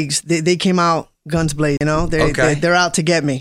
they, they came out guns blazing. know, they, okay. they they're out to get me